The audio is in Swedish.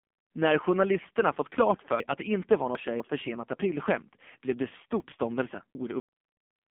När journalisterna fått klart för sig att det inte var något försenat aprilskämt blev det stor uppståndelse.